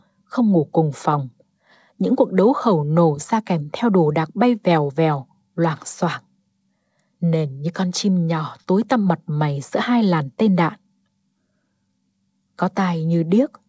không ngủ cùng phòng. Những cuộc đấu khẩu nổ ra kèm theo đồ đạc bay vèo vèo, loảng xoảng. Nền như con chim nhỏ tối tăm mặt mày giữa hai làn tên đạn. Có tai như điếc,